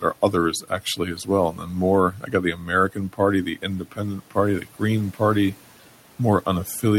are others actually as well, and then more. I got the American Party, the Independent Party, the Green Party, more unaffiliateds